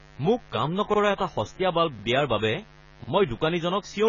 মোক কাম নকৰা এটা সস্তীয়া বাল্ব দিয়াৰ বাবে মই দোকানীজনক চিঞৰি